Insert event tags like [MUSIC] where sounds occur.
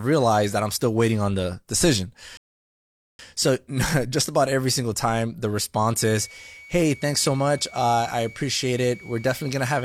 of realize that I'm still waiting on the decision. So [LAUGHS] just about every single time the response is, "Hey, thanks so much. Uh, I appreciate it. We're definitely gonna have